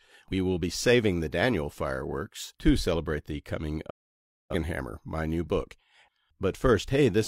We will be saving the Daniel fireworks to celebrate the coming Dragonhammer, my new book. But first, hey, this